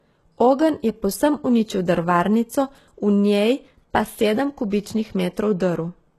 Ogenj je povsem uničil drvarnico, v njej pa sedem kubičnih metrov drv.